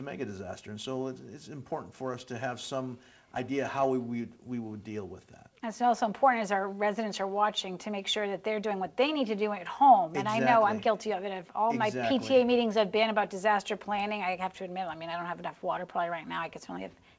a mega disaster. And so it's, it's important for us to have some idea how we would, we would deal with that. That's also important as our residents are watching to make sure that they're doing what they need to do at home. And I know I'm guilty of it. If all exactly. my PTA meetings have been about disaster planning, I have to admit, I mean, I don't have enough water probably right now. I could only have